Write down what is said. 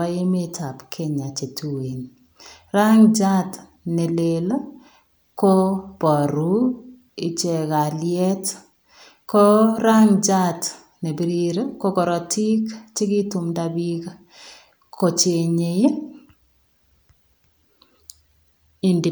emet ab Kenya che tuen , rangiat ne lel ii ko boruu icheek kaliet ko rangiat nebirur ii ko koratiik chekitumda biik kochengei ,ii